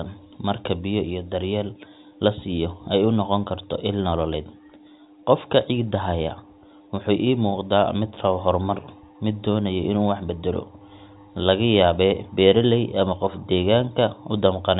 marka biyo iyo daryeel la siiyo, ay u noqon karto il nololeed. Qofka ciidda haya, wuxuu ii muuqdaa mid rabo horumar, mid doonaya inuu wax beddelo – laga yaabee beeraley, ama qof deegaanka u damqanaya.